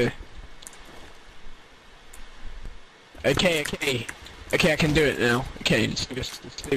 Okay, okay. Okay, I can do it now. Okay, let's do this. Let's do